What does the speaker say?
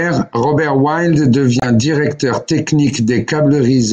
guerre, Robert Wild devient directeur technique des Câbleries